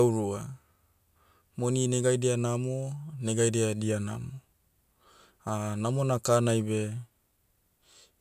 rua. Moni negaidia namo, negaidia dianamo. namona kanai beh,